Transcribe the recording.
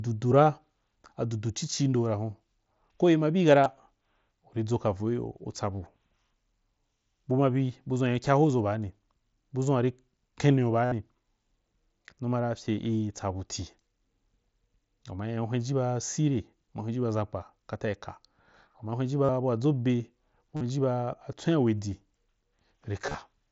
dudura adudu cici ndoy ra hun koke ma bii kata u dʒoka vo kyo u tsabu, bu ma bi bud ʒun wari kyaho’u ʒo baani, budʒun wari ken niu aani numara fye i tsa bu tii umana hwanji ba asi re umana hwanji ba zamkpa kata ri ka, uma hweji ba bua dʒobe, uma hwenji ba atswen wa wedi ri ka,